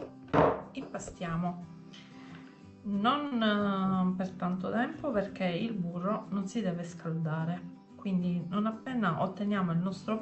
adesso impastiamo non eh, per tanto tempo perché il burro non si deve scaldare quindi non appena otteniamo il nostro